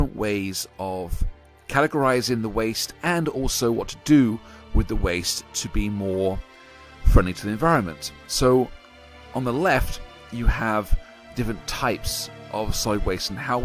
ways of categorizing the waste and also what to do with the waste to be more friendly to the environment. So on the left, you have different types of solid waste and how